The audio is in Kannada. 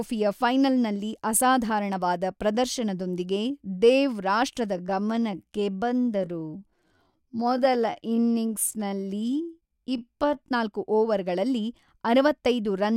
ಟ್ರೋಫಿಯ ಫೈನಲ್‌ನಲ್ಲಿ ಅಸಾಧಾರಣವಾದ ಪ್ರದರ್ಶನದೊಂದಿಗೆ ದೇವ್ ರಾಷ್ಟ್ರದ ಗಮನಕ್ಕೆ ಬಂದರು, ಮೊದಲ ಇನಿಂಗ್ಸ್‌ನಲ್ಲಿ ಇಪ್ಪತ್ತ್ನಾಲ್ಕು ಓವರ್‌ಗಳಲ್ಲಿ ಅರವತ್ತೈದು ರನ್